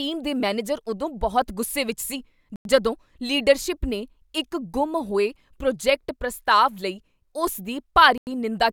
team ਦੇ manager ਉਦੋਂ ਬਹੁਤ ਗੁੱਸੇ ਵਿੱਚ ਸੀ ਜਦੋਂ ਲੀਡਰਸ਼ਿਪ ਨੇ ਇੱਕ ਗੁੰਮ ਹੋਏ ਪ੍ਰੋਜੈਕਟ ਪ੍ਰਸਤਾਵ ਲਈ ਉਸ ਦੀ ਭਾਰੀ ਨਿੰਦਾ